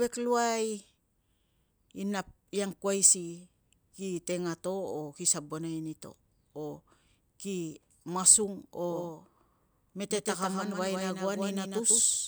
kovek luai inap i angkuai si ki ten a to, o ki sabonai ni to, o ki masung, o mete takaman, vainagoan inatus